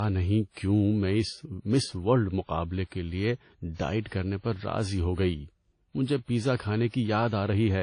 نہیں کیوں میں اس مِس ورلڈ مقابلے کے لیے ڈائٹ کرنے پر راضی ہو گئی۔ مجھے پیزا کھانے کی یاد آ رہی ہے۔